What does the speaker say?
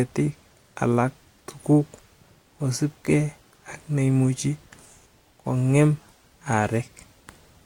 ketik alak tuguk, kosiibge ak neimuch kong'em areek.